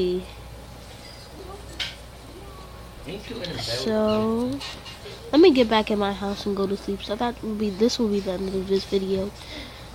So, let me get back in my house and go to sleep. So that will be this will be the end of this video.